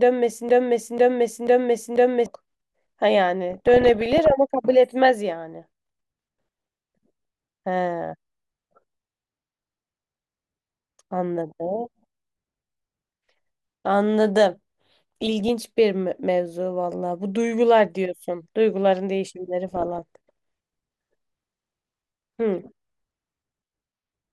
dönmesini yok. Ha yani dönebilir ama kabul etmez yani. He, anladım. Anladım. İlginç bir me- mevzu vallahi. Bu duygular diyorsun. Duyguların değişimleri falan. Hı,